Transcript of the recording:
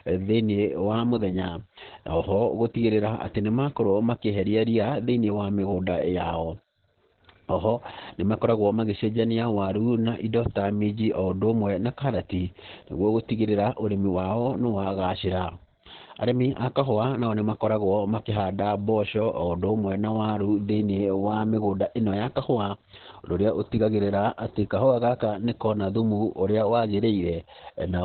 thĩinĩ wa mũthenya, noho gũtigĩrĩra atĩ nĩ makorwo makĩeheria riya thĩinĩ wa mĩgũnda yao, oho nĩ makoragwo magĩcenjania waru na indo ta minji, o ũndũ ũmwe na karati, nĩguo gũtigĩrĩra ũrĩmi wao nĩ wagacĩra, arĩmi a kahũwa nao nĩ makoragwo makĩhanda mboco,o ũndũ ũwe na waru thĩinĩ wa mĩgũnda ĩno ya kahũwa, ũndũ ũrĩa ũtigagĩrĩra kahũwa gaka nĩkona thumu ũria wagĩrĩire, na